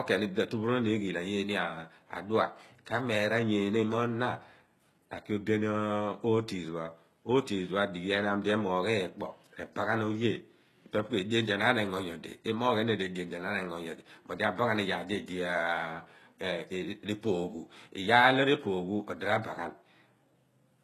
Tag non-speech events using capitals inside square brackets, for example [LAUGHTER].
ken ni bile atupnron agna eaghiil bin anyeene adua ka/meera anyeene mo na ra ki obe an ooturh pho ookiirh pho adugh ehnam di emoogh iikpo re ha ghan oye ipe bin ku edien di enaan engo nyodi moogh enon odo edien di enaan engo nyodi mo odi abaghan iyaar di edi [HESITATION] reepozghu elo re/pooghu odi ra/ba